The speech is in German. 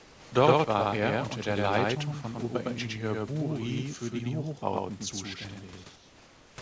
Dort war er unter der Leitung von Oberingenieur Buri für die Hochbauten zuständig.